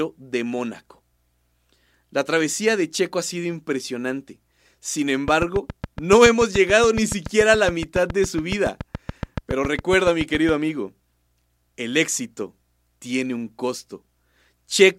de Mónaco. La travesía de Checo ha sido impresionante. Sin embargo, no hemos llegado ni siquiera a la mitad de su vida. Pero recuerda, mi querido amigo, el éxito tiene un costo. Checo